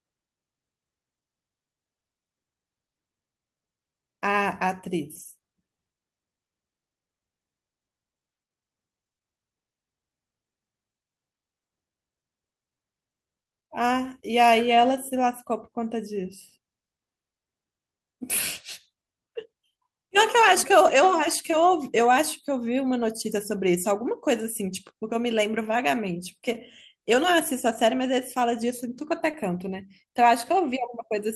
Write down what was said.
Ah, A atriz. Ah, e aí ela se lascou por conta disso. Pior que eu acho que eu, eu acho que eu, ouvi- eu acho que eu vi uma notícia sobre isso, alguma coisa assim, tipo, porque eu me lembro vagamente, porque eu não assisto a série, mas eles falam disso em tudo quanto é canto, né? Então eu acho que eu vi alguma coisa